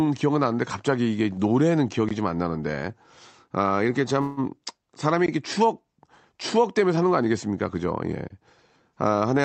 기억은 나는데 갑자기 이게 노래는 기억이 좀 안 나는데. 아, 이렇게 참 사람이 이렇게 추억, 추억 때문에 사는 거 아니겠습니까? 그죠? 예. 아, 한 해